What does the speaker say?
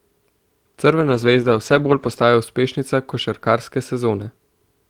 Crvena zvezda vse bolj postaja uspešnica košarkarske sezone.